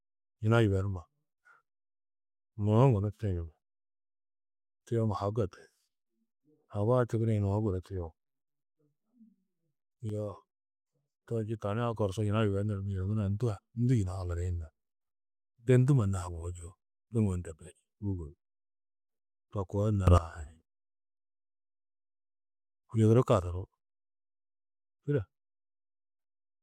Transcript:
yina yibenuma nuũ gunú tuyunu ni tuyoŋu haga ted, hagu-ã tigirī nuu gunú tuyuo. Yoo to nji tani a kor su yina yibenuru ni yunu nurã ndû ndû su yunu haŋirĩ nar, de ndû mannu haŋuú čuo, diŋuũ ndedu hûugo to koo ni nar yudurú kazurú yire